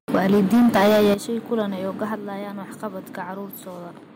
Waalidiinta ayaa yeeshay kulan ay uga hadlayaan waxqabadka caruurtooda.